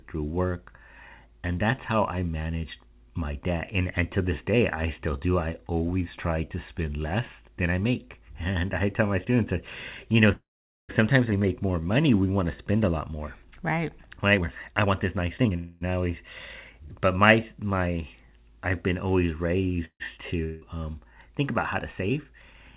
through work, and that's how I managed my debt. And and to this day, I still do. I always try to spend less than I make and I tell my students that, you know, sometimes make more money, we want to spend a lot more. Right. Right. Where I want this nice thing, and I always, but my my, I've been always raised to um, think about how to save.